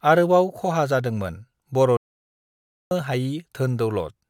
आरोबाव खहा जादोंमोन बरनि हायि धोन दौलद